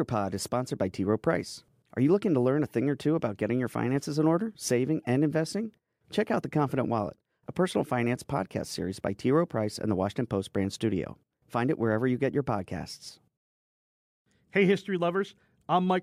Retropod is sponsored by T. Rowe Price. Are you looking to learn a thing or two about getting your finances in order, saving, and investing? Check out The Confident Wallet, a personal finance podcast series by T. Rowe Price and the Washington Post brand studio. Find it wherever you get your podcasts. Hey, history lovers. I'm Mike